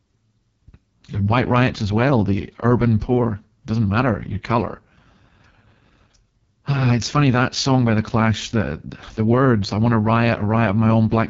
in White Riots as well, the urban poor doesn't matter your color. Ah, it's funny that song by the Clash. The the words, "I want a riot, a riot of my own." Black